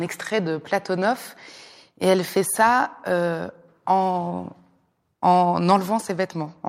extrait de Platonov, et elle fait ça euh, en, en enlevant ses vêtements, en